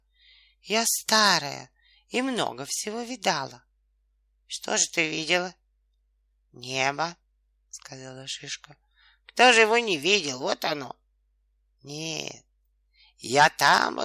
— Я старая и много всего видала. — Что же ты видела? — Небо, — сказала шишка. — Кто же его не видел? Вот оно. — Нет, я там